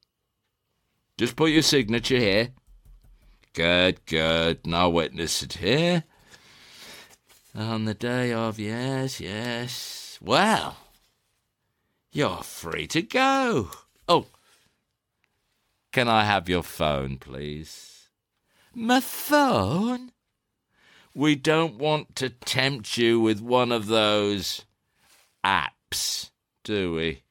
Just put your signature here. Good, good. No witnesses here. On the day of, yes, yes. Well, you're free to go. Oh, can I have your phone, please? My phone? We don't want to tempt you with one of those apps, do we?